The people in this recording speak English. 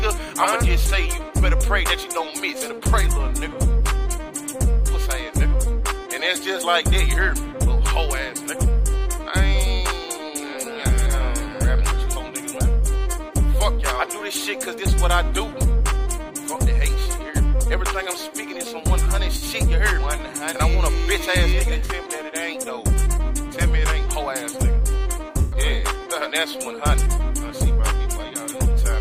I'ma just say you better pray that you don't miss. And pray, little nigga. What's saying, nigga? And that's just like that, you hear me? Little hoe ass nigga. I do this shit cause this what I do. Fuck the hate shit here. Everything I'm speaking is some one ass nigga. Fuck yeah, that's 100. I see y'all time.